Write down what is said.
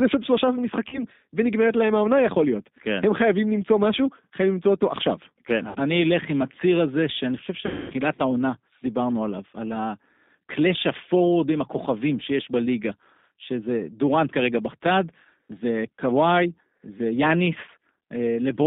יש עוד שלושה משחקים ונגמרת להם העונה יכול להיות. כן. הם חייבים למצוא משהו, חייבים למצוא אותו עכשיו. כן, אני אלך עם הציר הזה שאני חושב שבתחילת העונה דיברנו עליו, על ה... קלאש הפורדים הכוכבים שיש בליגה, שזה דורנט כרגע בצד, זה קוואי, זה יאניס, אה, לברון,